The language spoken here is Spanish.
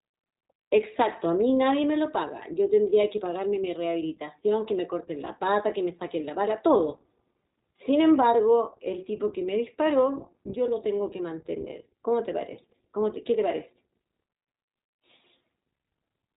exacto. A mí nadie me lo paga. Yo tendría que pagarme mi rehabilitación, que me corten la pata, que me saquen la bala, todo. Sin embargo, el tipo que me disparó, yo lo tengo que mantener. ¿Cómo te parece? ¿Cómo te- qué te parece?